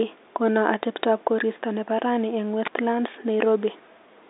kona ateptap korista nebo rani eng Westlands, Nairobi.